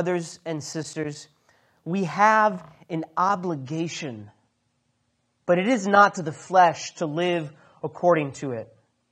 brothers and sisters, we have an obligation but it is not to the flesh to live according to it.